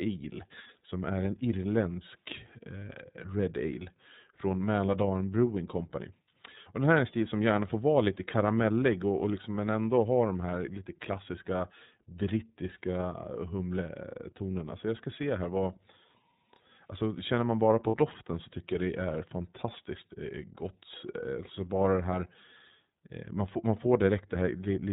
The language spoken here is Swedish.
Ale. Som är en irländsk eh, Red Ale. Från Mälardalen Brewing Company. Och den här är en stil som gärna får vara lite karamellig och, och liksom, men ändå har de här lite klassiska brittiska humletonerna. Så jag ska se här vad, Alltså känner man bara på doften så tycker jag det är fantastiskt eh, gott. Alltså bara det här eh, man får, man får direkt det här lite